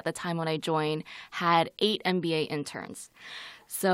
the time when I joined had eight MBA interns.